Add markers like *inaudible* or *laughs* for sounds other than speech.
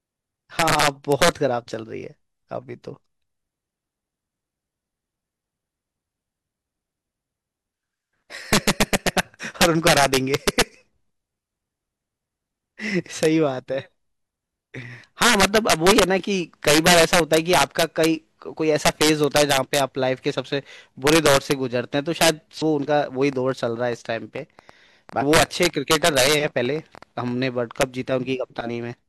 हाँ हाँ, बहुत खराब चल रही है अभी तो *laughs* और उनको हरा देंगे *laughs* सही बात है हाँ मतलब अब वही है ना कि कई बार ऐसा होता है कि आपका कई कोई ऐसा फेज होता है जहाँ पे आप लाइफ के सबसे बुरे दौर से गुजरते हैं तो शायद वो उनका वही दौर चल रहा है इस टाइम पे वो अच्छे क्रिकेटर रहे हैं पहले हमने वर्ल्ड कप जीता उनकी कप्तानी में